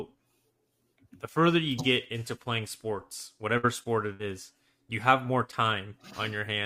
the further you get into playing sports, whatever sport it is, you have more time on your hands